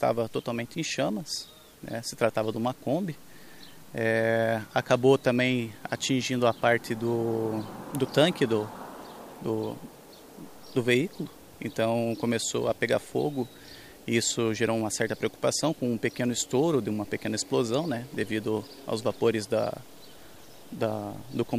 estava totalmente em chamas, né, se tratava de uma Kombi. É, acabou também atingindo a parte do, do tanque do, do, do veículo. Então começou a pegar fogo. Isso gerou uma certa preocupação com um pequeno estouro de uma pequena explosão, né, devido aos vapores da, da, do